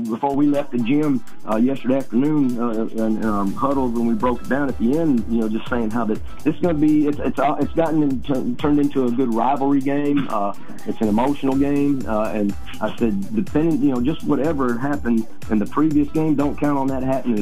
before we left the gym uh, yesterday afternoon uh, and um, huddled when we broke down at the end. You know, just saying how that this is going to be. It's it's, it's gotten in, turned into a good rivalry game. it's an emotional game, and I said depending you know just whatever happened in the previous game, don't count on that happening